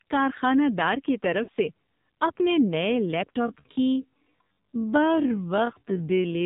کارخانہ دار کی طرف سے اپنے نئے لیپ ٹاپ کی بروقت